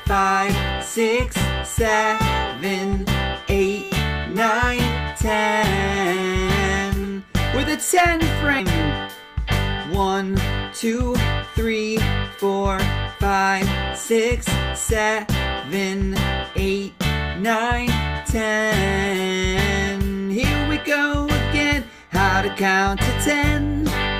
five, six, seven, eight, nine, ten. With a ten frame. One, two, three, four, five, six, seven, eight, nine, ten. count to ten